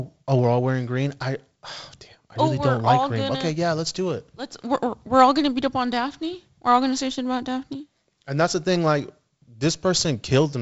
oh, we're all wearing green. I, oh, damn, I oh, really oh, don't like green. Gonna, okay, yeah, let's do it. Let's. We're, we're all gonna beat up on Daphne organization about Daphne. And that's the thing, like this person killed